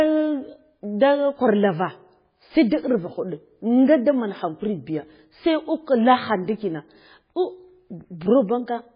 da kwar lava sadu irva khuɗe nga daman hankuri biya sai uk lakha ndikina uh bura ubanka